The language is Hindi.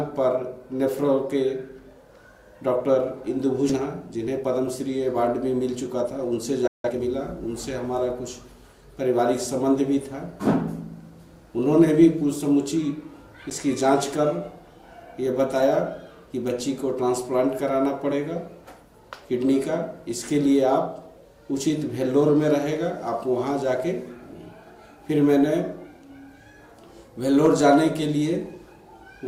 पर नेफ्रो के डॉक्टर इंदुभूषण सिन्हा जिन्हें पद्मश्री अवार्ड भी मिल चुका था उनसे जाके मिला उनसे हमारा कुछ पारिवारिक संबंध भी था उन्होंने भी पूरी समुची इसकी जांच कर ये बताया कि बच्ची को ट्रांसप्लांट कराना पड़ेगा किडनी का इसके लिए आप उचित वेल्लोर में रहेगा आप वहाँ जाके फिर मैंने वेल्लोर जाने के लिए